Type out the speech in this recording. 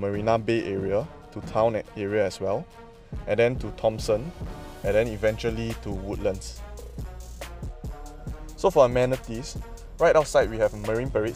Marina Bay area, to town area as well, and then to Thomson, and then eventually to Woodlands. So for amenities, right outside we have Marine Parade